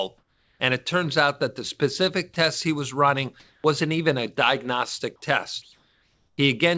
and it turns out that the specific test he was running wasn't even a diagnostic test. He again